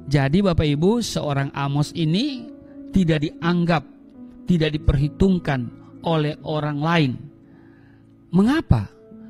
Jadi Bapak Ibu, seorang Amos ini tidak dianggap, tidak diperhitungkan oleh orang lain. Mengapa?